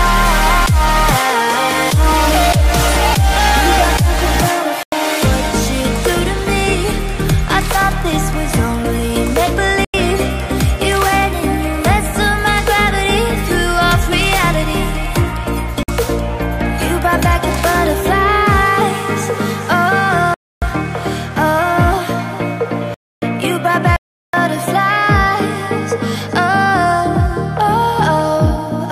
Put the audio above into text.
brought back butterflies. Oh, oh, oh,